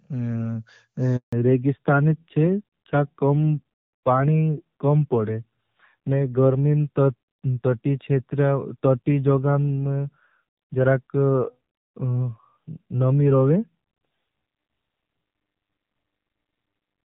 रेगिस्टानेथ चे चा पानी कम पड़े, ने गरमीं तोटी जोगाम जराक नमी रोवे।